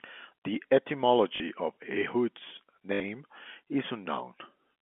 The etymology of Ehud's name is unknown.